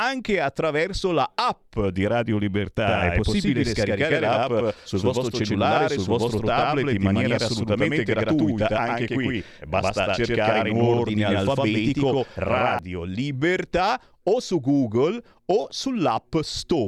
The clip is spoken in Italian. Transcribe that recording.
anche attraverso la app di Radio Libertà. È possibile scaricare l'app sul vostro cellulare, sul vostro tablet in maniera assolutamente gratuita. Anche qui basta cercare in ordine alfabetico Radio Libertà o su Google o sull'app Store,